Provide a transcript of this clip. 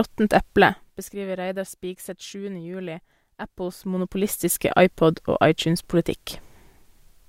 råttent eple" beskriver Reidar Spigseth 7. juli Apples monopolistiske iPod- og iTunes-politikk.